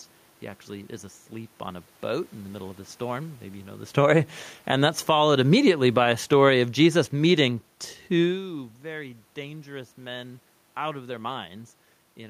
He actually is asleep on a boat in the middle of a storm. Maybe you know the story. And that's followed immediately by a story of Jesus meeting two very dangerous men out of their minds in